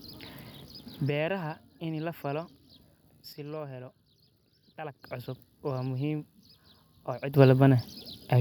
Beeraha ini lafalo si loohelo dalag cusub waa muhiim oo cid walba neh ey